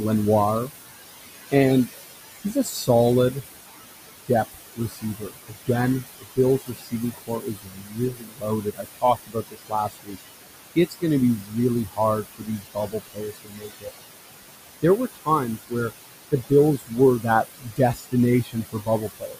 Lenoir. And he's a solid depth receiver. Again, the Bills' receiving corps is really loaded. I talked about this last week. It's going to be really hard for these bubble players to make it. There were times where the Bills were that destination for bubble players